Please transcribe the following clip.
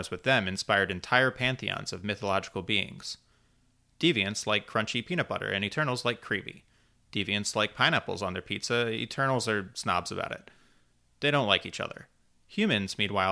with them inspired entire pantheons of mythological beings. Deviants like crunchy peanut butter, and Eternals like creepy. Deviants like pineapples on their pizza, Eternals are snobs about it. They don't like each other. Humans, meanwhile,